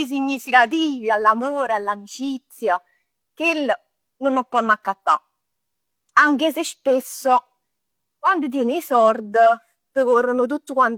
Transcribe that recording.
significativi, dall'amore, dall'amicizia. Chell nun 'o ponn accattà, anche se spesso, quann tien 'e sord t' corrono tutt quant